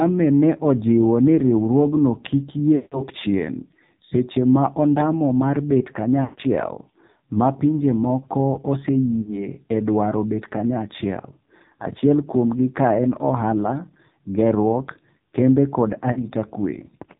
ne ojiwo ni riwruogno kik yie dok chien seche ma ondamo mar bet kanyachiel. ma pinje moko oseyie e dwaro bet kanyachiel, acheil kuomgi kaen ohala, gerwuok, kembe koda arita kwe